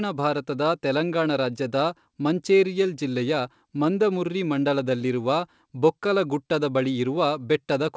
ಭಾರತದ ತೆಲಂಗಾಣ ರಾಜ್ಯದ ಮಂಚೇರಿಯಲ್ ಜಿಲ್ಲೆಯ ಮಂದಮರ್ರಿ ಮಂಡಲದಲ್ಲಿರುವ ಬೊಕ್ಕಲಗುಟ್ಟದ ಬಳಿ ಇರುವ ಬೆಟ್ಟದ